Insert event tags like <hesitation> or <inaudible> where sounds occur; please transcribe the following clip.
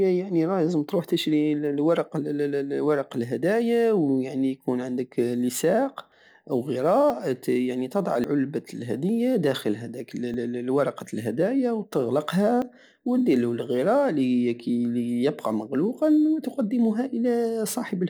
يعني را- لازم تروح تشري الورق <hesitation> الهداية ويعني يكون عندك لساق وغراء حتى يعني تضع العلبة الهدية داخل هداك ال- الورقة الهداية وتغلقها وديرلو الغراء الي <hesitation> ليبقى مغلوقا وتقدمها الى صاحب